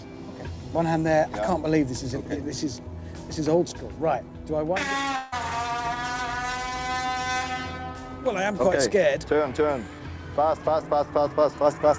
one. Okay. One hand there. Yeah. I can't believe this is okay. it, this is this is old school. Right. Do I want Well, I am quite okay. scared. Turn, turn. Fast, fast, fast, fast, fast, fast, fast.